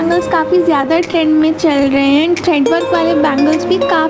bangles काफ़ी ज़्यादा trend में चल रहे हैं एंड थ्रेडवर्क वाले बैंगल्स भी काफ़ी